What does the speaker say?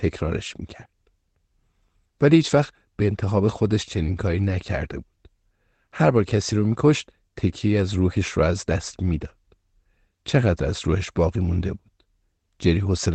تکرارش کرد ولی هیچ وقت به انتخاب خودش چنین کاری نکرده بود. هر بار کسی رو میکشت تکیه از روحش رو از دست میداد. چقدر از روحش باقی مونده بود. جری حوصله